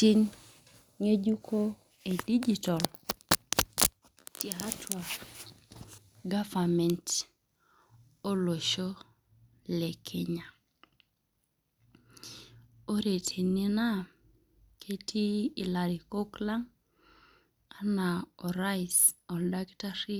ng'ejuko edijitol, tiatua government olosho le Kenya. Ore tene naa, ketii ilarikok lang enaa orais oldakitarri